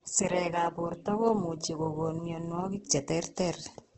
Sirekab borto komuchi kokon mionwogik cheterter